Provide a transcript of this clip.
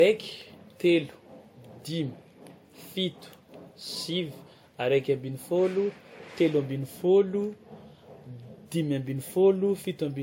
Araiky, telo, dimy, fito, sivy, araiky ambinifôlo, telo ambinifôlo, dimy ambinifôlo, fito